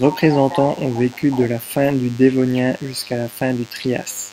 représentants ont vécu de la fin du Dévonien jusqu'à la fin du Trias.